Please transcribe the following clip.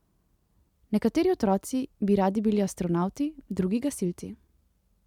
Nekateri otroci bi radi bili astronavti, drugi gasilci.